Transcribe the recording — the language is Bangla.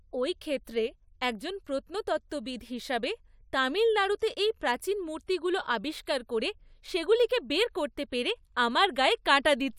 ওই ক্ষেত্রে একজন প্রত্নতত্ত্ববিদ হিসাবে, তামিলনাড়ুতে এই প্রাচীন মূর্তিগুলো আবিষ্কার করে সেগুলোকে বের করতে পেরে আমার গায়ে কাঁটা